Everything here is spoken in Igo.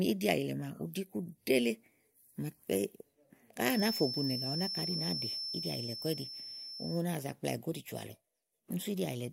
ni íɖìàyìlɛ màa ù ɖi iku ɖèé le màa ké, káyí à nàáa fò gu nì ègàà, ɔwɔ náká ɛɖí nàáa ɖè íɖìàyìlɛ̀ kɔ íɖì, ú náa za kplawɛ̀ go úɖìjɔ̀à lɔ úni sú íɖìàyìlɛ̀